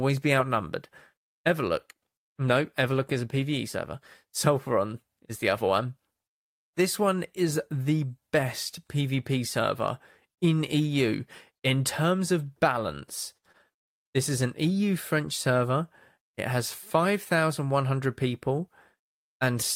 always be outnumbered. Everlook. No, Everlook is a PvE server. Sulfuron is the other one. This one is the best PvP server in EU in terms of balance. This is an EU French server. It has 5,100 people, and